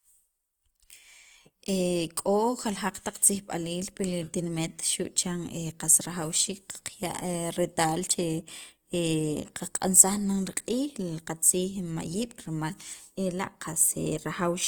e k'o jaljaq taq tzijb'aliil pil tinimet xu' chan qas rajawxiik qaya' retal che qaq'ansaj nan riq'iij li qatziij mayiib' rimal ela' qas rajwxiik,